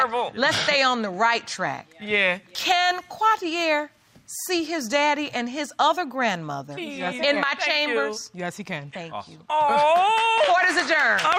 let's stay on the right track. Yeah. Can Quartier see his daddy and his other grandmother yes, in my Thank chambers? You. Yes, he can. Thank awesome. you. Oh. Court is adjourned. All